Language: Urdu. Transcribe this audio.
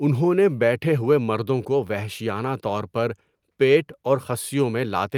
انہوں نے بیٹھے ہوئے مردوں کو وحشیانہ طور پر پیٹ اور خصیوں میں لاتیں